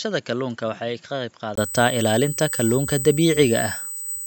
kalluunka waxa ay ka qayb qaadataa ilaalinta kalluunka dabiiciga ah.